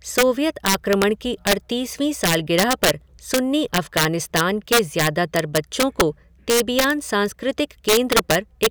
Soviet आक्रमण की अड़तीसवीं सालगिरह पर सुन्नी अफ़गानिस्तान के ज़्यादातर बच्चों को तेबियान सांस्कृतिक केंद्र पर